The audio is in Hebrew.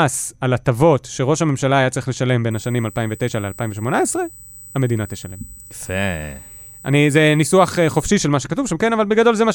מס על הטבות שראש הממשלה היה צריך לשלם בין השנים 2009 ל-2018, המדינה תשלם. יפה. אני, זה ניסוח אה, חופשי של מה שכתוב שם, כן, אבל בגדול זה מה